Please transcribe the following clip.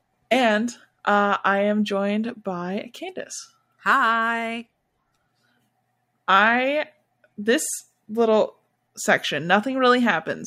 and uh, I am joined by Candace. Hi. I, this little section, nothing really happens,